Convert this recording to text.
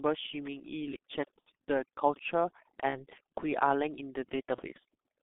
Shi Ming Yi Lee Jacques De Coutre and Gwee Ah Leng in the database